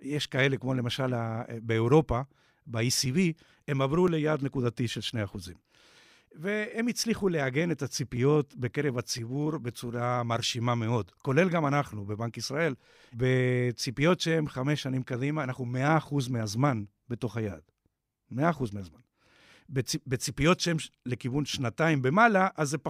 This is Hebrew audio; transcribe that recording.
יש כאלה, כמו למשל אה, באירופה, ב ecv הם עברו ליעד נקודתי של 2%. והם הצליחו לעגן את הציפיות בקרב הציבור בצורה מרשימה מאוד, כולל גם אנחנו בבנק ישראל, בציפיות שהן חמש שנים קדימה, אנחנו 100% מהזמן בתוך היעד. 100% מהזמן. בצ... בציפיות שהן לכיוון שנתיים במעלה, אז זה